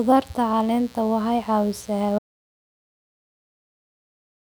Khudradda caleenta waxay caawisaa